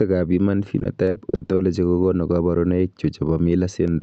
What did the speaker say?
Human Phenotype Ontology kokonu koborunoikchu chebo Miller syndrome.